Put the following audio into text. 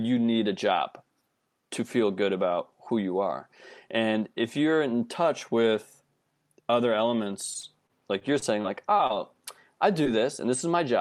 you need a job to feel good about who you are. And if you're in touch with other elements, like you're saying, like oh, I do this and this is my job,